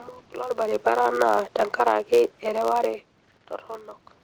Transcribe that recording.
kumok lolbaribara naa tenkaraki ereware toronok.